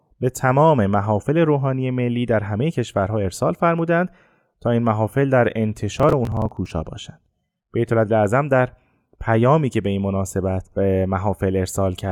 به تمام محافل روحانی ملی در همه کشورها ارسال فرمودند تا این محافل در انتشار اونها کوشا باشند. بیت لعظم در پیامی که به این مناسبت به محافل ارسال